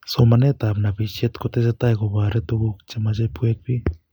somanetab nobishet kotesetai kobore tuguk chemache koeek biik